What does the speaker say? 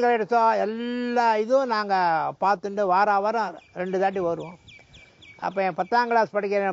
எடுத்தோ எல்லா இதுவும் நாங்கள் பார்த்துட்டு வாரம் வாரம் ரெண்டு தாட்டி வருவோம் அப்போ என் பத்தாம் கிளாஸ் படிக்கிற